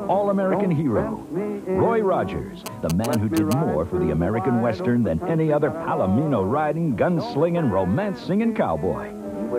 all-American hero, Roy Rogers, the man who did more for the American Western than any other palomino riding, gunslinging, romance-singing cowboy. He was